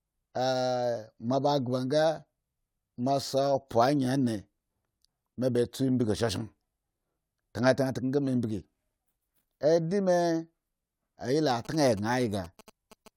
mo ba gba nga mo ba si opha ayin a ne meba tso mbga shushun tan tan nga me be mbge. ayala tan agan ayaa